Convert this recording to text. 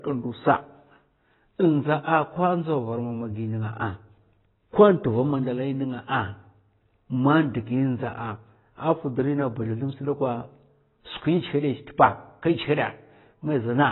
ndusa nzda'a kwa ndza var mamagina kwa tva madalai na, man ndi ndza'a, a fd rina a botholum sda kwa, skwin djèhèdè zhè tpa ka djèhèdè mè zana?